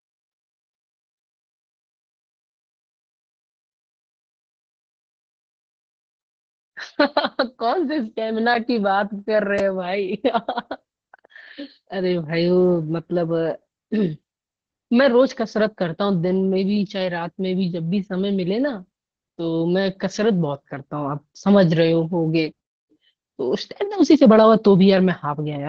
कौन से स्टेमिना की बात कर रहे हो भाई अरे भाई वो मतलब मैं रोज कसरत करता हूँ दिन में भी चाहे रात में भी जब भी समय मिले ना तो मैं कसरत बहुत करता हूँ आप समझ रहे हो होगे तो उस टाइम ना उसी से बड़ा हुआ तो भी यार मैं हाफ गया यार